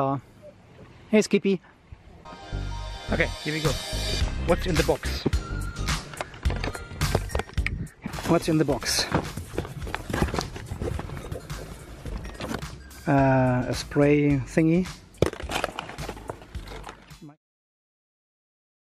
car. Hey, Skippy. Okay, here we go. What's in the box? What's in the box? Uh, a spray thingy, microfiber towel,